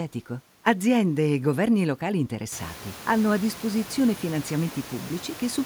energetico. Aziende e governi locali interessati hanno a disposizione finanziamenti pubblici che